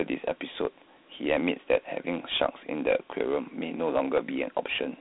this episode he admits that having sharks in the aquarium may no longer be an option